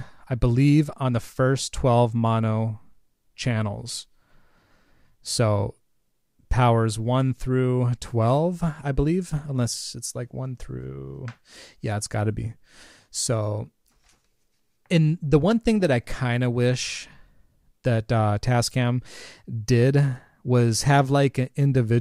I believe, on the first 12 mono channels. So powers 1 through 12, I believe, unless it's like 1 through. Yeah, it's got to be. So, and the one thing that I kind of wish that uh, Tascam did was have like an individual